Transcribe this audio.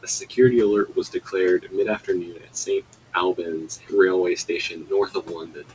A security alert was declared, mid-afternoon, at Saint Albans railway station, north of London.